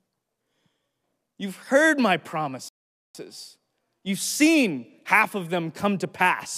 You've heard my promises. You've seen half of them come to pass